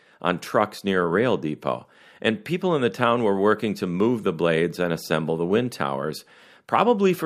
on trucks near a rail depot and people in the town were working to move the blades and assemble the wind towers, probably for